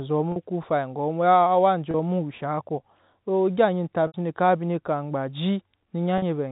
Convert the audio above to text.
onzoh mu ko fai egɔ mu ya awa njɔ mu wushaa kɔ, so egya onyi entat sene kap mbi nee kap egba aji, embi nee nyi ŋke vɛɛ